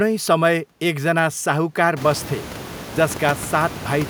कुनै समय एकजना साहुकार बस्थे जसका सात भाइ